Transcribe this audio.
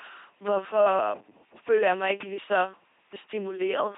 hvorfor føler jeg mig ikke lige så stimuleret